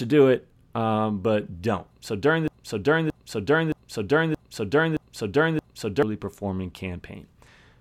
to do it, um, but don't. So during this poorly performing campaign.